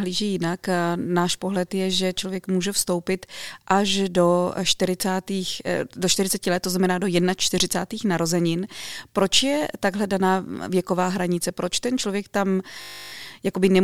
nahlíží jinak. Eh, náš pohled je, že člověk může vstoupit až do 40, eh, do 40 let, to znamená do 41. narozenin. Proč je takhle daná věková hranice? Proč ten člověk tam jakoby